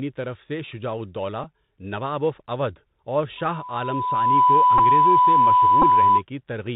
طرف سے شجاع الدولہ، نواب آف اودھ اور شاہ عالم ثانی کو انگریزوں سے مشغول ہونے کی ترغیب